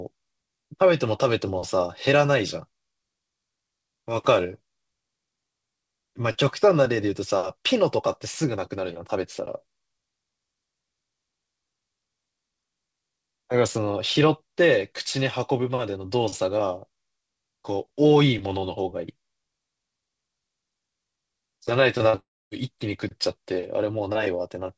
う、食べても食べてもさ、減らないじゃん。わかるまあ、極端な例で言うとさ、ピノとかってすぐなくなるの、食べてたら。だからその、拾って口に運ぶまでの動作が、こう、多いものの方がいい。じゃないとなん一気に食っちゃって、あれもうないわってなっ